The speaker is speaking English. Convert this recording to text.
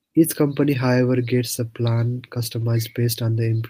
Each company however gets the plan customized based on the